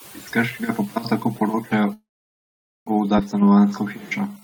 Iz Krškega pa prav tako poročajo o udaru v stanovanjsko hišo.